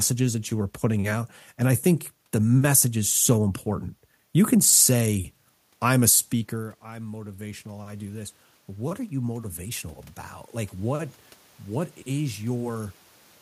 messages that you were putting out. And I think the message is so important. You can say, I'm a speaker, I'm motivational, I do this. But what are you motivational about? Like what what is your